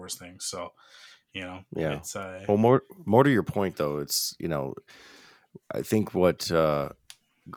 Wars things. So, you know, yeah. It's, uh, well, more more to your point though, it's you know, I think what uh,